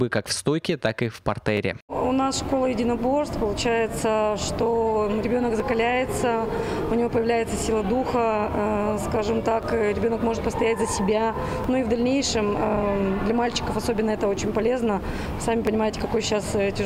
как в стойке, так и в портере. У нас школа единоборств. Получается, что ребенок закаляется, у него появляется сила духа, э, скажем так, ребенок может постоять за себя. Ну и в дальнейшем эм, для мальчиков особенно это очень полезно. Сами понимаете, какое сейчас э,